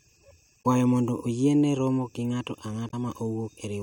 kwayo mondo oyiene romo gi ng’ato ang’ata ma wuok e